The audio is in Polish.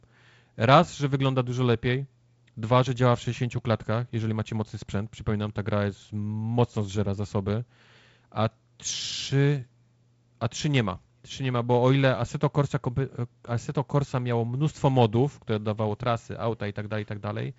Raz, że wygląda dużo lepiej. Dwa, że działa w 60 klatkach, jeżeli macie mocny sprzęt. Przypominam, ta gra jest mocno zżera zasoby. A trzy, a trzy nie ma czy nie ma, bo o ile Assetto Corsa, Assetto Corsa miało mnóstwo modów, które dawało trasy, auta i tak dalej, i tak dalej,